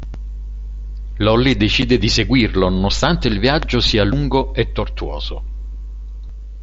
Lolli decide di seguirlo nonostante il viaggio sia lungo e tortuoso.